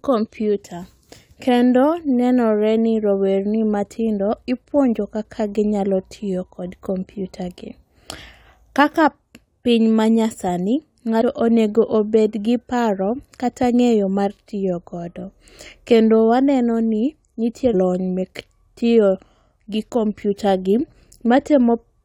computer kendo nenore ni rowerni matindo ipuonjo kaka ginyalo tiyo kod computer gi. Kaka piny manyasani, ng'ato onego obed gi paro kata ng'eyo mar tiyo kode. Kendo waneno ni, nitiere jolony mek tiyo gi computer gi, matemo